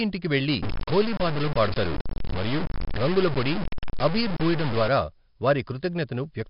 ఇంటికి వెళ్లి హోలీ పాటలు పాడతారు మరియు రంగుల పొడి, అబీర్ పూయడం ద్వారా వారి కృతజ్ఞతను వ్యక్తం